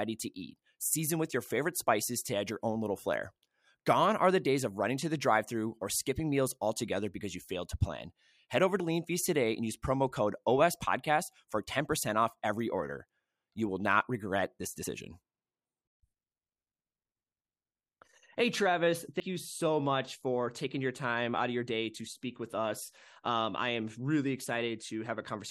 ready to eat. Season with your favorite spices to add your own little flair. Gone are the days of running to the drive through or skipping meals altogether because you failed to plan. Head over to Lean Feast today and use promo code OS Podcast for 10% off every order. You will not regret this decision. Hey, Travis, thank you so much for taking your time out of your day to speak with us. Um, I am really excited to have a conversation